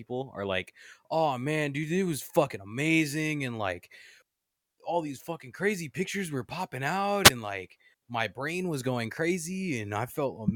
people are like oh man dude it was fucking amazing and like all these fucking crazy pictures were popping out and like my brain was going crazy and i felt